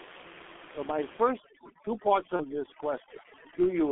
So my first two parts of this question: Do you